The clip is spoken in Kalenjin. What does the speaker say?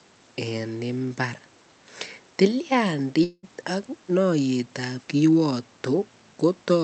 en imbar, tiliandit ak noyetab kiwoto